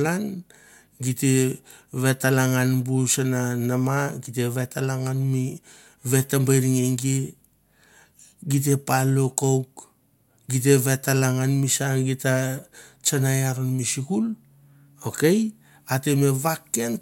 gi te ve tala ngan bu sana nama gi te ve tala ngan mi ve teber nge gi gi te palo kouk gi te ve tala ngan mi sa gi ta tsana i aron mi sikul ok ate mi vak ke an